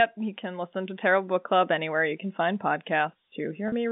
Yep, you can listen to Terrible Book Club anywhere you can find podcasts to hear me